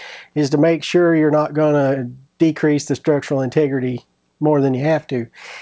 is to make sure you're not going to decrease the structural integrity more than you have to.